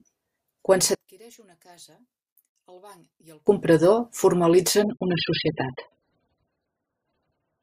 Quan s'adquireix una casa el banc i el comprador formalitzen una societat.